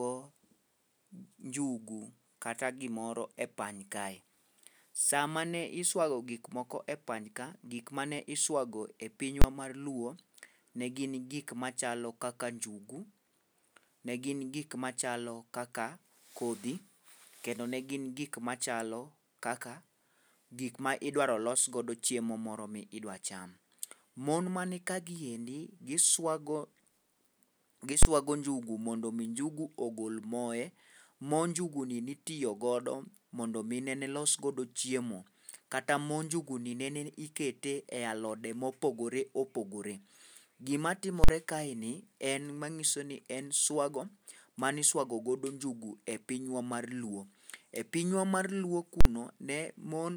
njugu kata gimoro e pany kae. Sama ne iswago gik moko e panyka, gik mane iswago e pinywa mar luo, ne gin gik machalo kaka njugu, ne gin gik machalo kaka kodhi, kendo ne gin gik machalo kaka gik ma idwaro los godo chiemo moro midwa cham. Mon mani kaendi, giswago njugu mondo omi njugu ogol moye, mo njuguni nitiyo godo mondo mine ne los godo chiemo, kata mo njuguni nene ni ikete e alode mopogore opogore. Gimatimore kaeni en mang'iso ni en swago maniswago godo njugu e pinywa mar luo. E pinywa mar luo kuno, ne mon